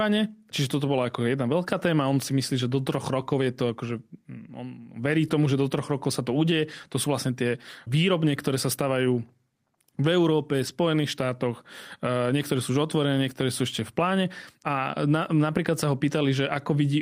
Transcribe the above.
Tajvane, čiže toto bola ako jedna veľká téma. On si myslí, že do troch rokov je to akože, mm, on verí tomu, že do troch rokov sa to udeje. To sú vlastne tie výrobne, ktoré sa stavajú v Európe, Spojených štátoch, e, niektoré sú už otvorené, niektoré sú ešte v pláne. A na, napríklad sa ho pýtali, že ako vidí